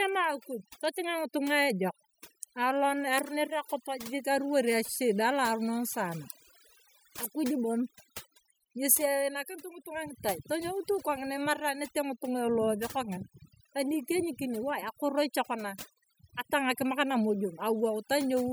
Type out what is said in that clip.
toyana akuj toting'ia ng'itonga ejok alo aroner akop jik aruwor eshida la aronon sana. akuj bon ng'esi einakinit ng'itung'a ng'itai tonyou tu kong'ina emarenet ng'itunga elose kong'ine aniikenyekini wai akoro cha kona ata ng'akimak namojong awout anyounin